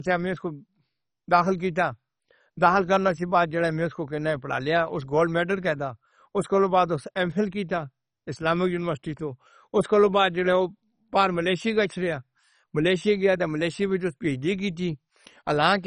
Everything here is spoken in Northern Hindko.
بچّہ اِسکو داخل کیتا۔ داخل کرنے دے بعد جو میں اُسنوں پڑھا لیا۔ اُس گولڈ میڈل کہندا سی۔ اُس دے بعد اُس ایم فل کیتا۔ اسلامی یونیورسٹی تاں اُس دے بعد جدوں اوہ باہر ملائشیا گیا سی، ملائشیا گیا سی۔ ملائشیا وچ تاں پی ایچ ڈی کیتی۔ حالانکہ